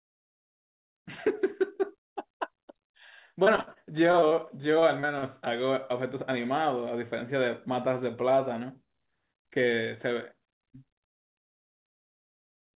Bueno, yo, yo al menos hago objetos animados, a diferencia de matas de plátano, que se ve.